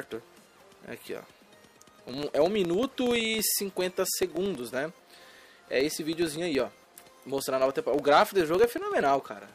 Aqui, ó. Um, é 1 um minuto e 50 segundos, né? É esse videozinho aí, ó mostrando a nova temporada. O gráfico do jogo é fenomenal, cara.